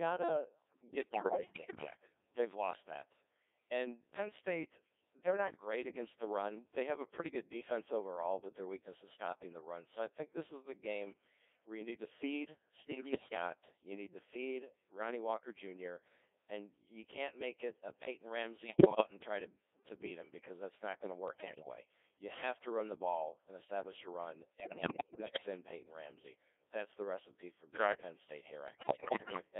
got a get their running game back. They've lost that. And Penn State, they're not great against the run. They have a pretty good defense overall, but their weakness is stopping the run. So I think this is the game where you need to feed Stevie Scott, you need to feed Ronnie Walker Jr., and you can't make it a Peyton Ramsey go out and try to to beat him because that's not going to work anyway. You have to run the ball and establish a run and then mix in Peyton Ramsey. That's the recipe for beating Correct. Penn State here, I think. I agree.